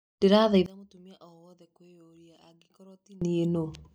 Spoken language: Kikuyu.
Ndĩrathĩng'a mũtumia o wothe thĩ yothe kwĩyũria, " angĩkorwo ti niĩ, nũũ ?